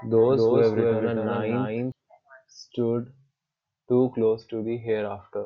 Those who have written a Ninth stood too close to the hereafter.